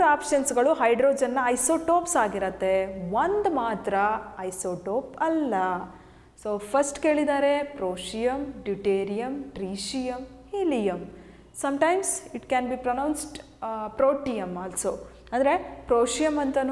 ಆಪ್ಷನ್ಸ್ಗಳು ಹೈಡ್ರೋಜನ್ನ isotopes ಆಗಿರತ್ತೆ ಒಂದು ಮಾತ್ರ ಐಸೋಟೋಪ್ ಅಲ್ಲ ಸೊ ಫಸ್ಟ್ ಕೇಳಿದ್ದಾರೆ protium deuterium tritium helium sometimes it can be pronounced protium also ಅಂದರೆ ಪ್ರೋಷಿಯಂ ಅಂತಲೂ